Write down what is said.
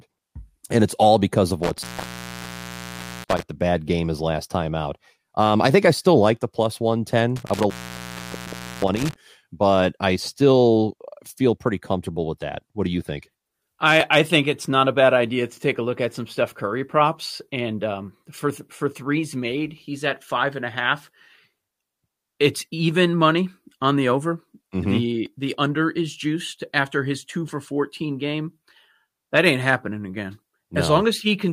and it's all because of the bad game his last time out. Um, I think I still like the plus 110. but I still feel pretty comfortable with that. What do you think? I, I think it's not a bad idea to take a look at some Steph Curry props. And um, for th- for threes made, he's at five and a half. It's even money on the over. Mm-hmm. The the under is juiced after his two for fourteen game. That ain't happening again. No. As long as he